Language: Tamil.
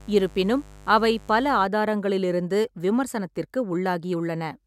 இருப்பினும் அவை பல ஆதாரங்களிலிருந்து விமர்சனத்திற்கு உள்ளாகியுள்ளன.